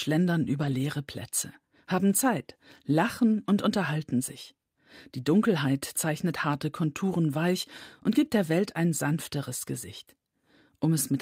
schlendern über leere Plätze, haben Zeit, lachen und unterhalten sich. Die Dunkelheit zeichnet harte Konturen weich und gibt der Welt ein sanfteres Gesicht. Um es mit